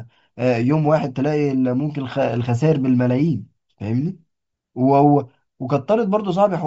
آه، يوم واحد تلاقي ال- ممكن الخ- الخسائر بالملايين فاهمني و... و- وكترت برضو صاحبي